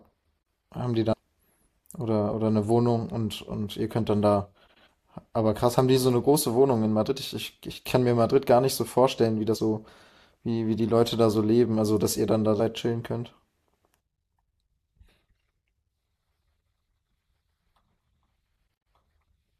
haben die da oder, oder eine Wohnung und, und ihr könnt dann da. Aber krass, haben die so eine große Wohnung in Madrid? Ich, ich, ich kann mir Madrid gar nicht so vorstellen, wie das so, wie, wie die Leute da so leben. Also, dass ihr dann da zweit chillen könnt.